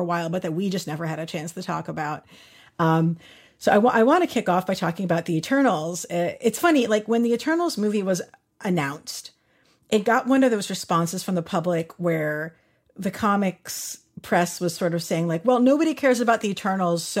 a while, but that we just never had a chance to talk about. Um, so I, w- I want to kick off by talking about the Eternals. Uh, it's funny, like when the Eternals movie was announced, it got one of those responses from the public where the comics press was sort of saying, like, well, nobody cares about the Eternals,